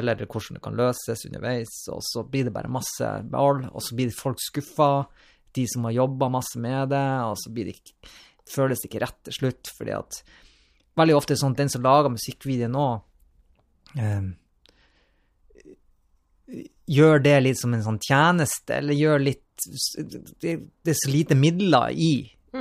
heller, eller hvordan det kan løses underveis, og så blir det bare masse ball, og så blir folk skuffa, de som har jobba masse med det, og så det ikke, føles det ikke rett til slutt, fordi at veldig ofte er det sånn at den som lager musikkvideoen nå, eh, gjør det litt som en sånn tjeneste, eller gjør litt Det, er så lite midler i